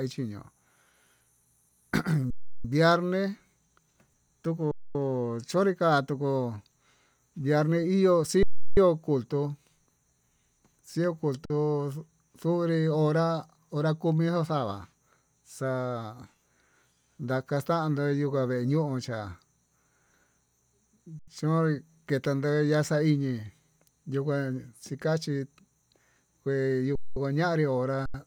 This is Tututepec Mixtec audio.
chiño'o uun viernes tukuu unrika'a tukuu viernes iho xio kuu xio kutuu xonré hora, hora komi ndo'o xa'a va xa'a ndakaxan yuka vee ñoo xhia xhoi kitanduva va'a xa'a iñii yuu kuen xikachí kué yukañanrí honrá